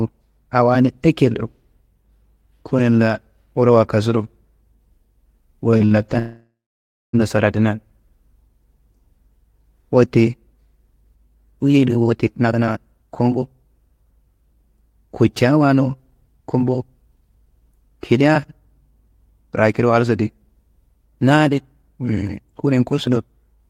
awa ni akedo, kuwuren la wuro wakasuru, goyi laptando saradinan, wote wuyei dowo, wote na kina gumbu kutca wanuwu, gumbu kilia rakiro walsu di, na adi. Kuren kossudo,